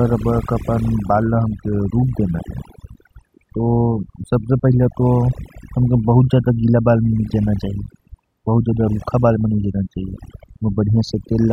पर बालों को बढ़िया से बना कर जाना चाहिए। ज्यादा गीले बालों में नहीं जाना चाहिए, और ज्यादा सूखे बालों में भी नहीं जाना चाहिए। बालों को बढ़िया तरीके